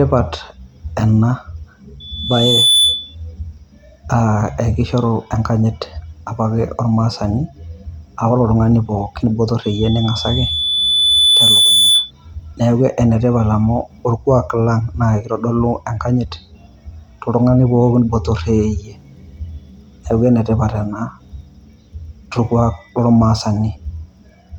Enetipat ena baye aa kishoru enkanyit apa olmaasani aa ore poki tung`ani botorr teyie ning`asaki telukunya. Niaku enetipat amu olkuak lang naa kitodolu enkajit toltung`ani pooki botorr tee eyie. Niaku ene tipat ena to lkuak lo ilmaasani.